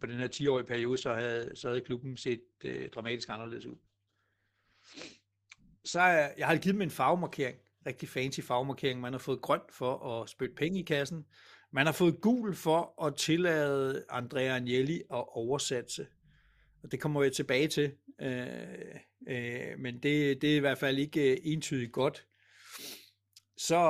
på den her 10-årige periode, så havde, så havde klubben set øh, dramatisk anderledes ud. Så jeg, jeg har givet dem en farvemarkering, rigtig fancy farvemarkering. Man har fået grøn for at spytte penge i kassen. Man har fået gul for at tillade Andrea Agnelli at oversætte. Og det kommer jeg tilbage til. Øh, øh, men det, det er i hvert fald ikke øh, entydigt godt. Så,